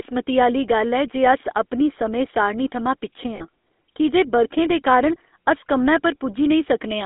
बदकिस्मती दी गल्ल ऐ जे अस अपनी समें सारणी थमां पिच्छें आं की जे बरखें दे कारण अस कम्मै पर पुज्जी नेईं सकने